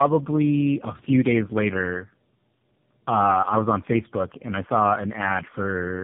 probably a few days later, uh, I was on Facebook and I saw an ad for